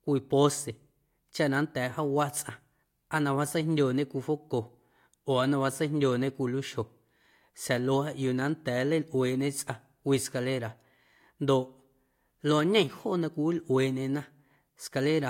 cwii poste chaꞌ na nnda̱a̱ jaawa tsꞌaⁿ na wjaatseijdyooñe cwii foco oo na wjaatseijndyooñe cwii luiixjo sa̱a̱ luaaꞌ yuu na nnda̱a̱ nleilꞌueeꞌñe tsꞌaⁿ cwii scalera ndoꞌ luañe joona cwiwilꞌueeꞌndyena scalera